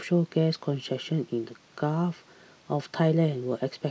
offshore gas concessions in the gulf of Thailand were expected